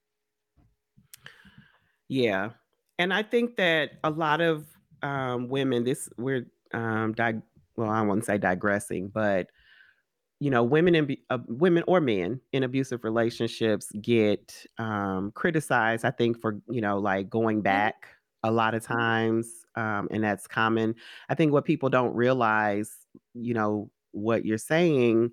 Yeah. And I think that a lot of um, women, this we're um, di- well, I won't say digressing, but you know, women and uh, women or men in abusive relationships get um, criticized. I think for you know, like going mm-hmm. back a lot of mm-hmm. times, um, and that's common. I think what people don't realize, you know, what you're saying